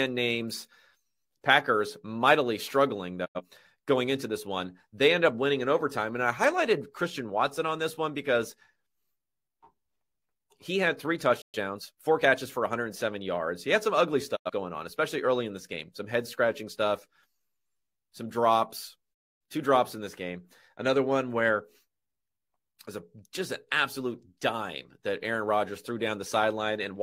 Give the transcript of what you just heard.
names. Packers mightily struggling though going into this one. They end up winning in overtime, and I highlighted Christian Watson on this one because he had three touchdowns, four catches for 107 yards. He had some ugly stuff going on, especially early in this game. Some head scratching stuff, some drops, two drops in this game. Another one where it was a, just an absolute dime that Aaron Rodgers threw down the sideline, and